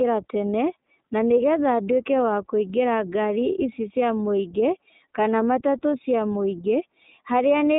tene, na nĩgetha nduĩke wa kũingĩra ngari ici cia mũingĩ, kana matatũ cia mũingĩ, harĩa